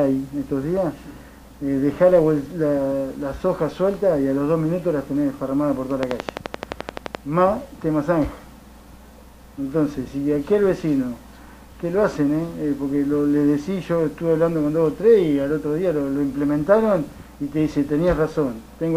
hay estos días, dejar las hojas sueltas y a los dos minutos las tenés desparramadas por toda la calle. Más tema zanja. Entonces, si aquel vecino, que lo hacen, ¿eh? Eh, porque lo, les decís, yo estuve hablando con dos o tres y al otro día lo, lo implementaron y te dice, tenías razón, tengo